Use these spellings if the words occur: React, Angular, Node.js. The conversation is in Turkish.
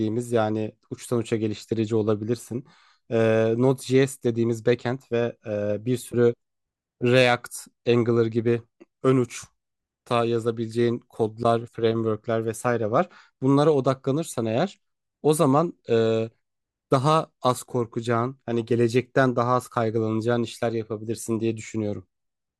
dediğimiz yani uçtan uça geliştirici olabilirsin. E, Node.js dediğimiz backend ve e, bir sürü React, Angular gibi ön uç ta yazabileceğin kodlar, frameworkler vesaire var. Bunlara odaklanırsan eğer o zaman daha az korkacağın, hani gelecekten daha az kaygılanacağın işler yapabilirsin diye düşünüyorum.